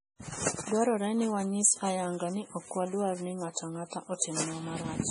Dwarore ni wanyis ayanga ni ok wadwar ni ng'ato ang'ata otimnwa marach.